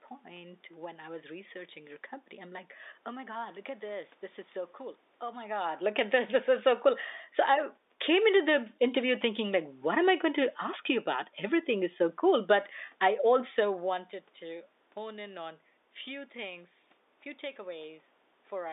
point when I was researching your company. I'm like, oh my God, look at this. This is so cool. Oh my God, look at this. This was so cool. So I came into the interview thinking like what am i going to ask you about everything is so cool but i also wanted to hone in on few things few takeaways for our